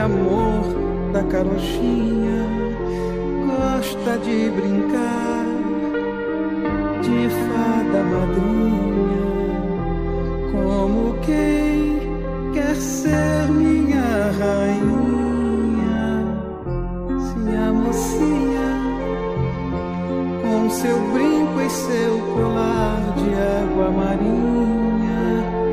amor da carochinha, gosta de brincar? rainha, se a mocinha, com seu brinco e seu colar de água marinha,